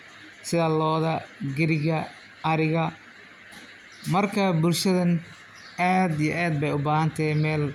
u isticmaalaan sidii hanti lagu kala iibsado, looguna beddesho alaabo ama adeegyo kale oo ay u baahan yihiin sida raashin, dhar, daawo iyo adeegyo kale. Sidoo kale, kala gadashada xooluhu waxay kor u qaadaa dhaqaalaha deegaanka, waxayna suurtogal ka dhigtaa in dadka kala duwan ay is dhaafsadaan kheyraadkooda. Waa